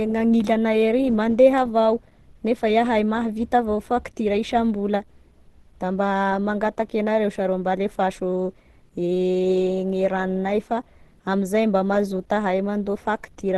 gn'anilanay ary mande avao nefa iahy mahavita avao e faktiora isambola mba mangataky agnareo sharô mba alefaso e gne ragnognay fa amzay mba mazoto ahay e mandoa faktiora